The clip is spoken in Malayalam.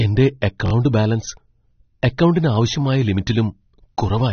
എന്റെ അക്കൗണ്ട് ബാലൻസ് അക്കൗണ്ടിന് ആവശ്യമായ ലിമിറ്റിലും കുറവായി.